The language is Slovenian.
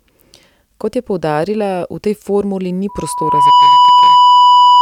Kot je poudarila, v tej formuli ni prostora za politiko.